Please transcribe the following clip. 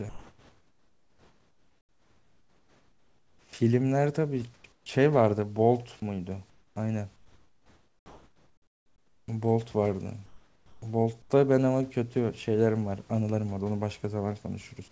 Filmler tabii şey vardı. Bolt muydu? Aynen. Bolt vardı. Bolt'ta ben ama kötü şeylerim var, anılarım var. Onu başka zaman konuşuruz.